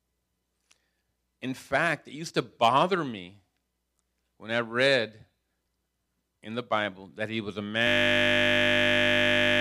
In fact, it used to bother me when I read in the Bible that he was a man